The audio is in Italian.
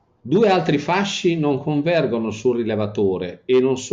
Due altri fasci non convergono sul rilevatore, e non sono